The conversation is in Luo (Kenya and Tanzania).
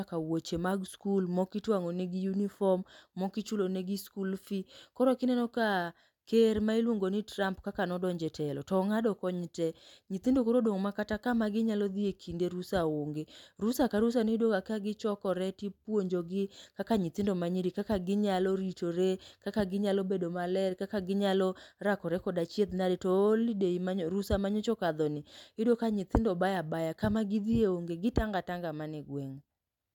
nyaka wuoche mag skul, moko itwang'onegi unifom, moko ichulo negi skul fi. Koro kineno ka ker ma iluongo ni Trump kaka nodonje telo, tong'ado kony te. Nyithindo korodong' ma kata kama ginyalo dhi e kinde rusa onge. Rusa ka rusa niyudo ga ka gichokore tipuonjogi kaka nyithindo ma nyiri, kaka ginyalo ritore, kaka ginyalo bedo maler. Kaka ginyalo rakore koda achiedh nade. To olidei rusa manyocha okadhoni, iyudo ka nyithindo baya baya, kama gidhie onge, gitanga tanga mane gweng'u.